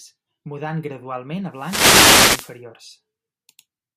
mudant gradualment a blanc a les parts inferiors.